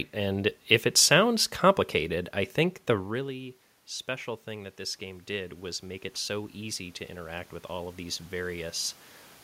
And if it sounds complicated, I think the really special thing that this game did was make it so easy to interact with all of these various